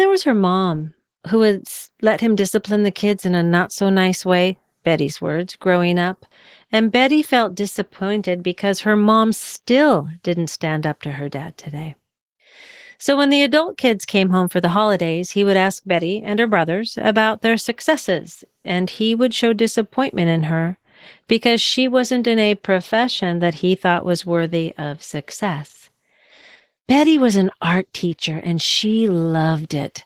there was her mom, who would let him discipline the kids in a not so nice way, Betty's words, growing up. And Betty felt disappointed because her mom still didn't stand up to her dad today. So when the adult kids came home for the holidays, he would ask Betty and her brothers about their successes, and he would show disappointment in her because she wasn't in a profession that he thought was worthy of success. Betty was an art teacher and she loved it.